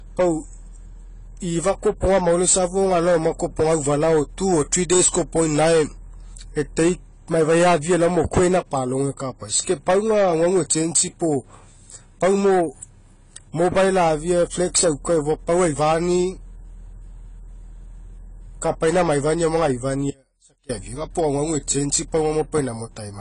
pau ifa kopoga amaulaisa afuagao galao agaoma kopoga aufalao agao two or three days kopoga inae e'take maifa eafia elao mokuai ainapalogo ekapaisa ke pau aga aguagu echange'i puo paumo mobile afia flex auka efua pau aifania keafia gapuo aguagu echange'i paumamo inaina time